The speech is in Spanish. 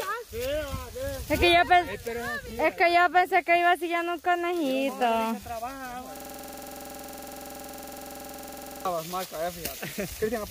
pasa, Es que yo pensé, es que yo pensé que iba siguiendo un conejito. grababas, Maca, eh, fíjate. Cristian,